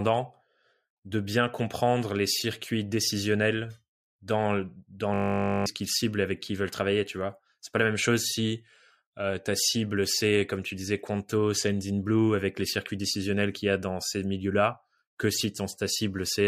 de bien comprendre les circuits décisionnels dans, dans qu'ils ciblent avec qui ils veulent travailler, tu vois. C'est pas la même chose si euh, ta cible, c'est, comme tu disais, Conto, in Blue, avec les circuits décisionnels qu'il y a dans ces milieux-là, que si ton, ta cible, c'est